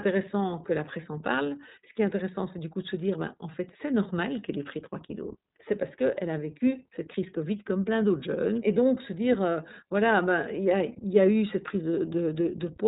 intéressant que la presse en parle. Ce qui est intéressant, c'est du coup de se dire, ben, en fait c'est normal qu'elle ait pris 3 kilos c'est parce qu'elle a vécu cette crise Covid comme plein d'autres jeunes. Et donc se dire, euh, voilà, ben, il y, a, y, a, eu cette prise de,